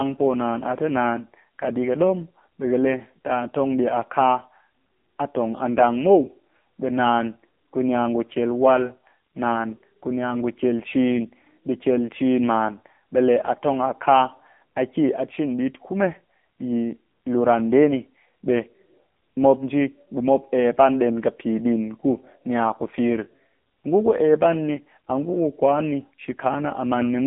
po naan a te naan kat yi ƙɨ ɗom ɓeƙɨ lee ti a tong ɗii a kaa a tong a dang muw. Ɓe naan ku. ni a ngu kyel wal, naan ku ni a ngu kyel ciin ɓe kyel ciin man ɓe le a tong a kaa. a ki acin ɓit kume yi lu ran ndee ni ɓe mop nji ɓe mop ep an ɗen ƙɨ piɗin ku ni a ku fir, nguku ep an ni a nguku kwan ni shi kaa na a man ni